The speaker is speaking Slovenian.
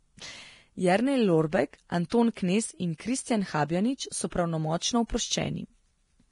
Jernej Lorbek, Anton Knez in Kristijan Habjanič so pravnomočno oproščeni.